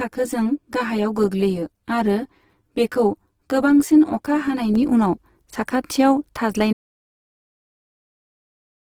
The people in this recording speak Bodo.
थाखोजों गाहायाव गोग्लैयो आरो बेखौ गोबांसिन अखा हानायनि उनाव साखाथियाव थाज्लायनाय दैबाज्रुम